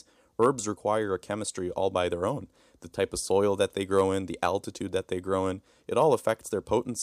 herbs require a chemistry all by their own. The type of soil that they grow in, the altitude that they grow in, it all affects their potency